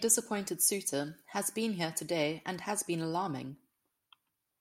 disappointed suitor, has been here today and has been alarming.